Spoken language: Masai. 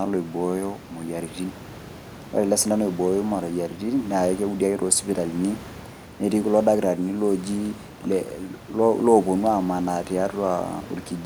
oibooyo imoyiaritin. Ore ele sindano oibooyo imoyiaritin naa keudi ake too sipitaalini netii kulo dakitarini owuonu amanaa tiatua olkijiji